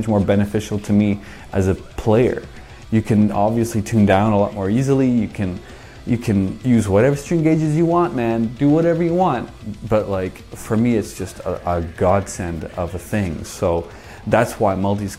more beneficial to me as a player. You can obviously tune down a lot more easily. You can you can use whatever string gauges you want, man. Do whatever you want. But like for me, it's just a, a godsend of a thing. So that's why multi-scales,